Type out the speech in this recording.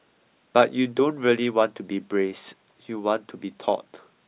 but you don't really want to be braced you want to be taut